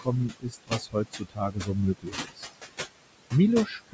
ist, was heutzutage so möglich ist. Milos